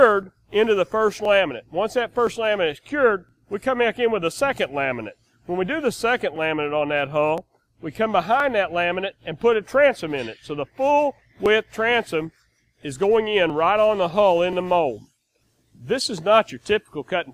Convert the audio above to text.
cured into the first laminate. Once that first laminate is cured, we come back in with a second laminate. When we do the second laminate on that hull, we come behind that laminate and put a transom in it. So the full width transom is going in right on the hull in the mold. This is not your typical cut and